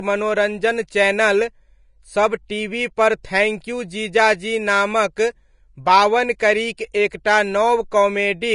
मनोरञ्जन चैनल, सब टीवीपर थैङ्क यू जीजाजी नामक बावन कड़ीक एकटा नव कॉमेडीक